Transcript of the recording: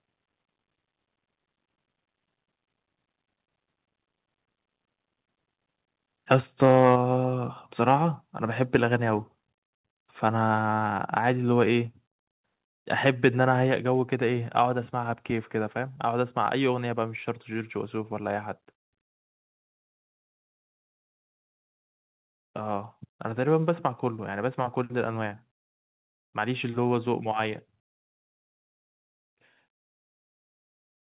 يا اسطى بصراحه انا بحب الاغاني قوي فانا عادي اللي هو ايه احب ان انا اهيأ جو كده ايه اقعد اسمعها بكيف كده فاهم اقعد اسمع اي اغنيه بقى مش شرط جورج وسوف ولا اي حد اه انا تقريبا بسمع كله يعني بسمع كل الانواع معليش اللي هو ذوق معين